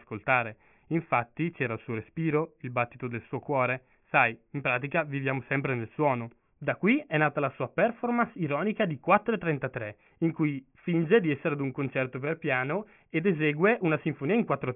ascoltare. Infatti c'era il suo respiro, il battito del suo cuore. Sai, in pratica viviamo sempre nel suono. Da qui è nata la sua performance ironica di 4.33, in cui finge di essere ad un concerto per piano ed esegue una sinfonia in quattro